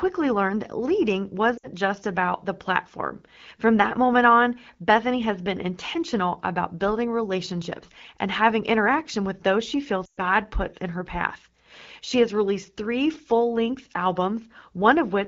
quickly learned that leading wasn't just about the platform. From that moment on, Bethany has been intentional about building relationships and having interaction with those she feels God puts in her path. She has released three full length albums, one of which